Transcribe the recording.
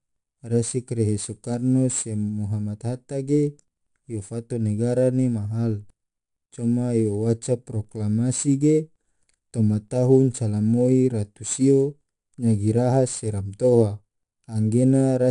rasi karehe soekarno se mohammad hatta ge yo fato negara ne ma hal sema yo waca proklamasi ge toma tahun cala moi ratu sio nyagi raha se ramtoha anggena